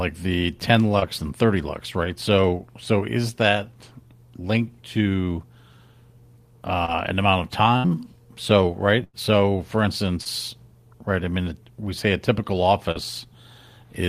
like the 10 lux and 30 lux, right? So, so is that linked to uh, an amount of time? So, right? So, for instance, right? I mean, we say a typical office is